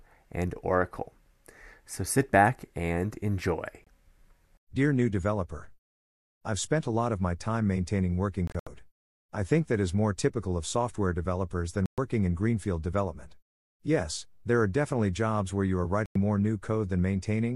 and Oracle. So sit back and enjoy. Dear new developer, I've spent a lot of my time maintaining working code. I think that is more typical of software developers than working in greenfield development. Yes, there are definitely jobs where you are writing more new code than maintaining,